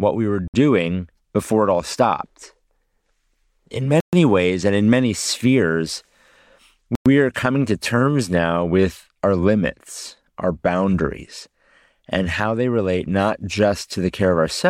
what we were doing before it all stopped. In many ways and in many spheres, we are coming to terms now with our limits, our boundaries, and how they relate not just to the care of